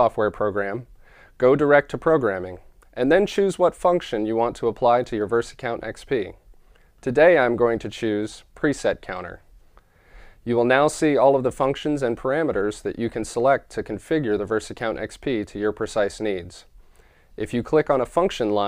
software program, go direct to Programming, and then choose what function you want to apply to your VersaCount XP. Today I'm going to choose Preset Counter. You will now see all of the functions and parameters that you can select to configure the VersaCount XP to your precise needs. If you click on a function